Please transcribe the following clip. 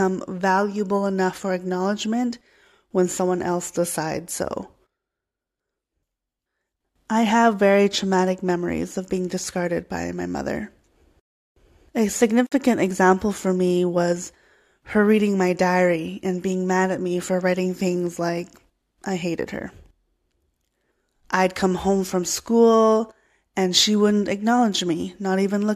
valuable enough for acknowledgement when someone else decides so. I have very traumatic memories of being discarded by my mother. A significant example for me was her reading my diary and being mad at me for writing things like I hated her. I'd come home from school and she wouldn't acknowledge me, not even look